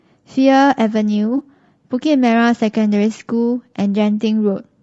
Fir Avenue Bukit Merah Secondary School and Genting Road